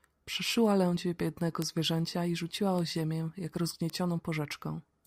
"Przeszyła lędźwie biednego zwierzęcia i rzuciła o ziemię jak rozgniecioną porzeczkę."